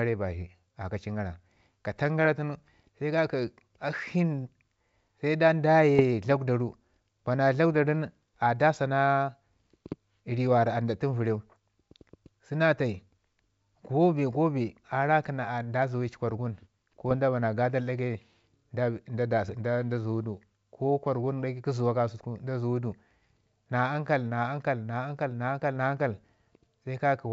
gara i bazhi, a ka cin gara. Gatan gara tunu se ka ki akshi se da ye tlakwdaru bana tlakwdarun a dasana ri wara anɗaɗ tun vərəu sunatan go bee go bee a rakənada zuwe ci kwargun ko dabana gadai dagai da zuwu du ko kwargun dagai zuwa ka sau da zuwu du na ankal na ankal na ankal na ankal se ka ki